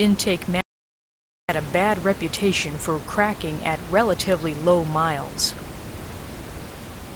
lower-intake had a bad reputation for cracking at relatively low miles.